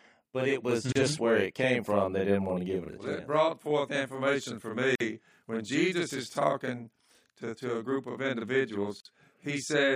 But it was mm-hmm. just where it came from. They didn't want to give it a well, chance. It brought forth information for me when Jesus is talking to, to a group of individuals. He said,